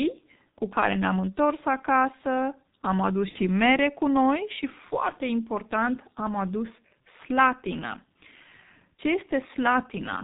cu care ne-am întors acasă, am adus și mere cu noi și, foarte important, am adus slatină. Ce este slatina?